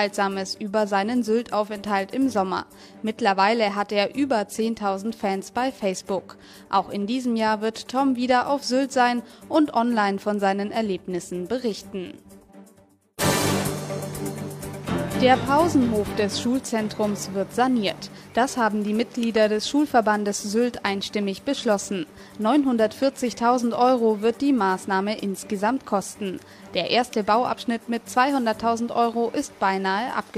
Unterhaltsames über seinen Sylt-Aufenthalt im Sommer. Mittlerweile hat er über 10.000 Fans bei Facebook. Auch in diesem Jahr wird Tom wieder auf Sylt sein und online von seinen Erlebnissen berichten. Der Pausenhof des Schulzentrums wird saniert. Das haben die Mitglieder des Schulverbandes Sylt einstimmig beschlossen. 940.000 Euro wird die Maßnahme insgesamt kosten. Der erste Bauabschnitt mit 200.000 Euro ist beinahe